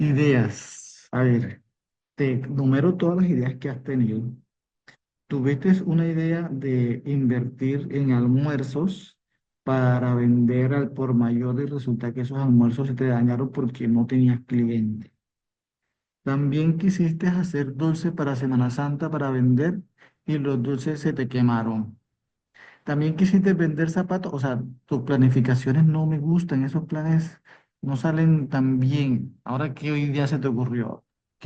Ideas. A ver, te numero todas las ideas que has tenido. ¿Tuviste una idea de invertir en almuerzos para vender al por mayor y resulta que esos almuerzos se te dañaron porque no tenías cliente? También quisiste hacer dulce para Semana Santa para vender y los dulces se te quemaron. También quisiste vender zapatos, o sea, tus planificaciones no me gustan, esos planes no salen tan bien. Ahora, ¿qué hoy día se te ocurrió? ¿Qué